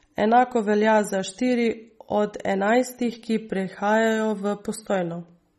Enako velja za štiri od enajstih, ki prihajajo v Postojno.